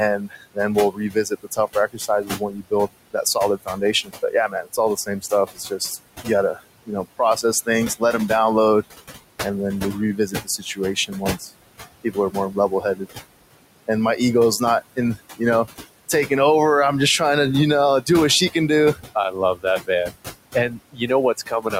and then we'll revisit the tougher exercises when you build that solid foundation. But yeah, man, it's all the same stuff. It's just you gotta, you know, process things, let them download, and then you'll revisit the situation once people are more level headed. And my ego is not in, you know, taking over. I'm just trying to, you know, do what she can do. I love that, man. And you know what's coming